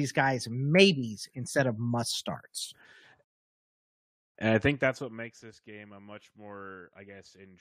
these guys maybes instead of must starts. And I think that's what makes this game a much more, I guess,